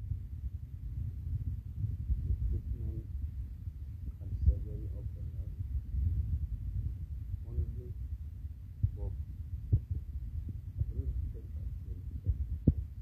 ore embaata na tenebo oo eyiangata orkipeu na te Asin